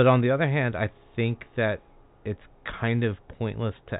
but on the other hand, I think that it's kind of pointless to